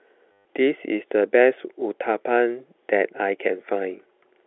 this is the best Uthapam that I can find